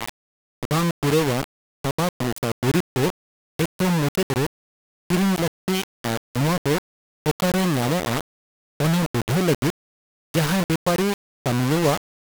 ᱵᱟᱝᱯᱩᱨᱟᱹᱣᱟᱱ ᱥᱟᱵᱟᱫ ᱢᱮᱥᱟ ᱫᱩᱨᱤᱵ ᱠᱚ ᱮᱠᱫᱚᱢ ᱢᱩᱪᱟᱹᱫ ᱨᱮ ᱠᱤᱨᱤᱧ ᱞᱟᱹᱠᱛᱤ ᱟᱨ ᱱᱚᱣᱟᱫᱚ ᱚᱠᱟᱨᱮ ᱧᱟᱢᱚᱜᱼᱟ ᱚᱱᱟ ᱵᱩᱡᱷᱟᱹᱣ ᱞᱟᱹᱜᱤᱫ ᱡᱟᱦᱟᱭ ᱵᱮᱯᱟᱨᱤ ᱠᱟᱹᱢᱤᱭᱟᱹᱣᱟᱜ